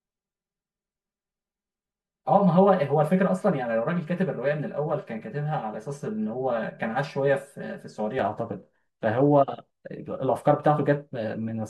اه ما هو هو الفكره اصلا يعني لو الراجل كاتب الروايه من الاول كان كاتبها على اساس ان هو كان عاش شويه في في السعوديه اعتقد فهو الافكار بتاعته جت من